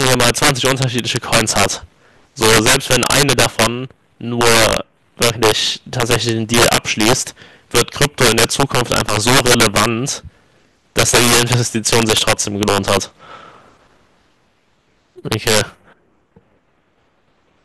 wir mal, 20 unterschiedliche Coins hat, so selbst wenn eine davon nur wirklich tatsächlich den Deal abschließt, wird Krypto in der Zukunft einfach so relevant, dass da die Investition sich trotzdem gelohnt hat. Okay.